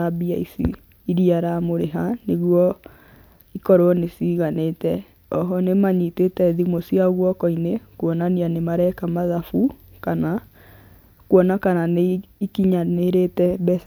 mbia ici iríia aramũrĩha nĩguo ikorwo nĩ ciganĩte, oho nĩ manyitĩte thimũ ciao guokoinĩ kuonania nĩ mareka mathabu kana kuona kana nĩ ikinyanĩrĩte mbeca